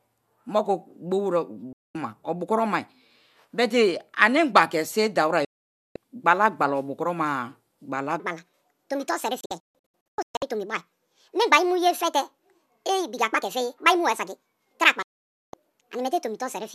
moku bowe rebo obukuroma but anigba ke̱ sibidawere gbala-gbala obukuroma-a gbala-gbala tomi toruseri fiye̱ toru seri tomi ba. Mingba imu ye̱a fe̱ te̱ i̱ igbigi apkpa ke̱ feye bara imusaki ani traa akpa ani mie̱te tomi toruseri